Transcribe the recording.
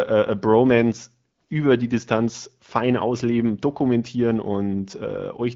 äh, äh, Bromance über die Distanz fein ausleben, dokumentieren und äh, euch